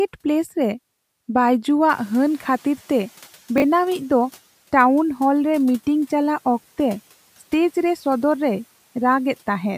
place ᱨᱮ ᱵᱟᱭᱡᱩᱣᱟᱜ ᱦᱟᱹᱱ ᱠᱷᱟᱹᱛᱤᱨᱛᱮ ᱵᱮᱱᱟᱣᱤᱡ ᱫᱚ ᱴᱟᱣᱩᱱᱦᱚᱞᱨᱮ ᱢᱤᱴᱤᱝ ᱪᱟᱞᱟᱜ ᱚᱠᱛᱚ ᱥᱴᱮᱡᱽ ᱨᱮ ᱥᱚᱫᱚᱨ ᱨᱮᱭ ᱨᱟᱜ ᱮᱫ ᱛᱟᱦᱮᱸ